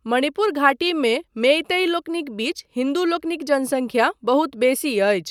मणिपुर घाटीमे मेईतेईलोकनिक बीच हिन्दूलोकनिक जनसंख्या बहुत बेसी अछि।